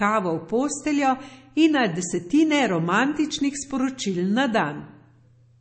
kavo v posteljo in na desetine romantičnih sporočil na dan.